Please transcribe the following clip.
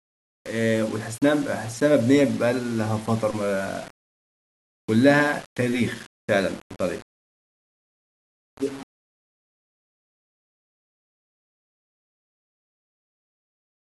آه وتحس انها حاسها مبنيه بقى لها فتره كلها تاريخ فعلا ايطاليا